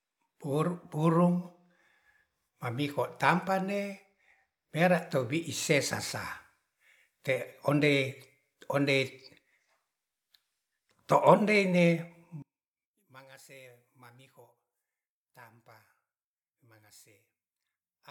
woru burung mamiho tampa ne pera to bi isesasa te ondei, ondei to ondei ne mangase mamiho tampa mangase